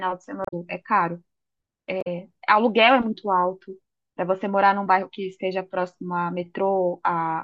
final de semana, é caro. Aluguel é muito alto. Para você morar num bairro que esteja próximo a metrô, a,